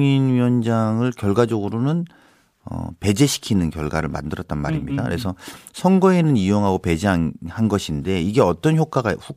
위원장을 결과적으로는 어, 배제시키는 결과를 만들었단 말입니다. 음, 음, 그래서 선거에는 이용하고 배제한 것인데 이게 어떤 효과가 효과가